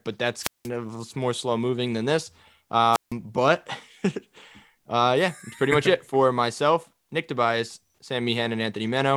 but that's of more slow moving than this. Um, but uh, yeah, that's pretty much it for myself, Nick Tobias, Sam Meehan, and Anthony Meno.